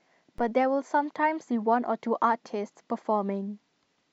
but there will sometimes be one or two artists performing